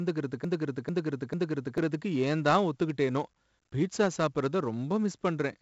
இருக்கறதுக்கு ஏன் தான் ஒத்துக்கிட்டேனோ. பீட்ஸா சாப்பிறத ரொம்ப மிஸ் பண்றேன்.